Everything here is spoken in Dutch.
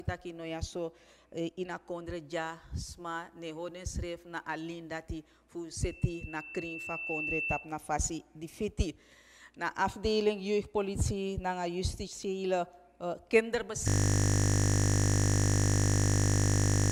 taki no ya so e ina kondre ja sma ne hone sref na dat hij fu seti na krim fa kondre tap na fasi di fiti na afdeling jeugdpolitie na justitie, uh, e, kinderbescherming